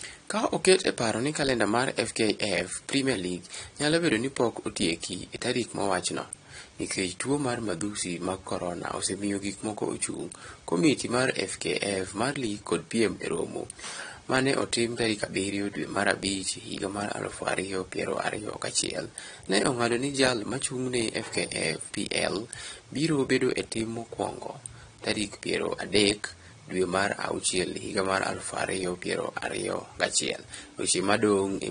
"Ka oket e paro ni kalenda mar FKF Premier League nyalo bedo ni pok otieki e tarik mowachno, nikech tuo mar madhusi mag Corona osemiyo gik moko ochung', komiti mar FKF mar lig kod piem e romo ma ne otim tarik abirio dwe mar abich higa mar alufu ariyo piero ariyo gachiel, ne ong'ado ni jal mochung' ne FKF PL biro bedo e tim mokwongo tarik piero dek dwe mar auchiel higa mar alufu ariyo piero ariyo gachiel", weche modong' e